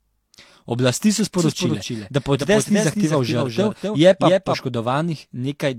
Oblasti so sporočile, da potres ni zahteval žrtev, je pa poškodovanih nekaj